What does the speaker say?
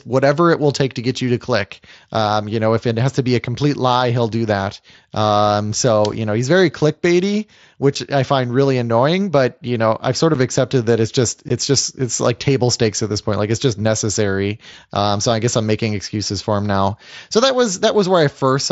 whatever it will take to get you to click um, you know if it has to be a complete lie he'll do that um, so you know he's very clickbaity which i find really annoying but you know i've sort of accepted that it's just it's just it's like table stakes at this point like it's just necessary um, so i guess i'm making excuses for him now so that was that was where I first